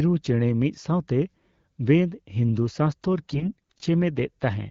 ᱪᱮᱸᱬᱮ ᱢᱤᱫ ᱥᱟᱸᱣᱛᱮ ᱵᱮᱫ, ᱦᱤᱱᱫᱩ ᱥᱟᱥᱛᱚᱨᱚ ᱠᱤᱱ ᱪᱮᱢᱮᱫ ᱮ ᱛᱟᱸᱦᱮ ᱾